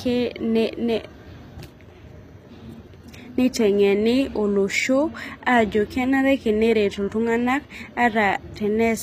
ake ne ne neiteng'eni olosho ajo kenare ake neret iltung'anak ata tenees